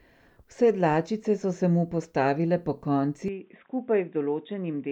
Vse dlačice so se mu postavile pokonci, skupaj z določenim